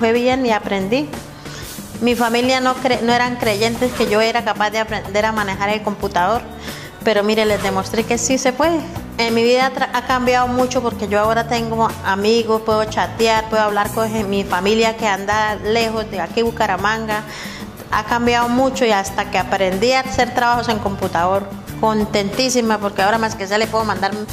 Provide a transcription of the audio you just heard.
fue bien y aprendí. Mi familia no, no eran creyentes que yo era capaz de aprender a manejar el computador, pero mire, les demostré que sí se puede. En mi vida ha cambiado mucho porque yo ahora tengo amigos, puedo chatear, puedo hablar con mi familia que anda lejos de aquí, Bucaramanga. Ha cambiado mucho y hasta que aprendí a hacer trabajos en computador, contentísima porque ahora más que sea le puedo mandar